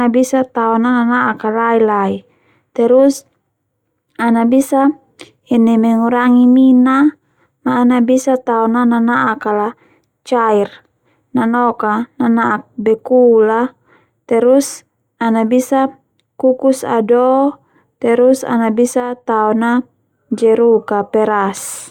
bisa ini tao na nana'ak lai-lai terus ana bisa ini mengurangi mina ma ana bisa tao na nana'ak ala cair nanoka nana'ak bekulah terus ana bisa kukus ado tarus ana bisa Tao na jeruk a peras.